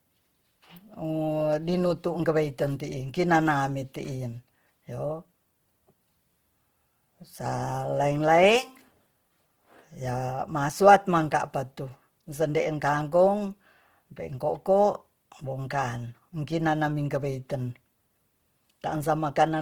dinutu keweinten tii kinanami tiin sa laeng-laeng ya masuat makaang patu sesendeen kangkong mpe ko'ko bongkan mungkin nanami kweinten taansanami makanan